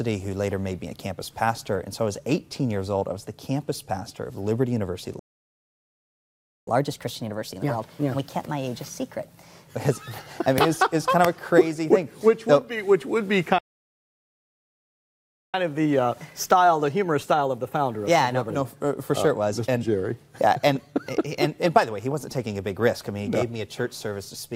who later made me a campus pastor. And so I was 18 years old. I was the campus pastor of Liberty University, the largest Christian university in the yeah. world. Yeah. And we kept my age a secret. I mean it's, it's kind of a crazy thing. Which so, would be which would be kind of the uh, style, the humorous style of the founder. Of yeah, no, no, for, uh, for sure it was. Mr. And, Jerry. Yeah, and and, and, by the way, he wasn't taking a big risk. I mean, he no. gave me a church service to speak